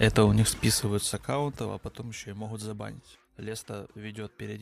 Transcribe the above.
это у них списывают с аккаунтов, а потом еще и могут забанить. Леста ведет